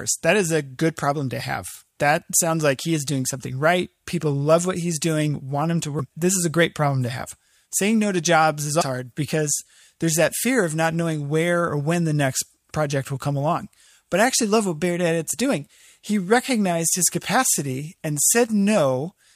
That is a good problem to have. That sounds like he is doing something right. People love what he's doing, want him to work This is a great problem to have. Saying no to jobs is hard because there's that fear of not knowing where or when the next project will come along. But I actually love what Bared Edits doing. He recognized his capacity and said no,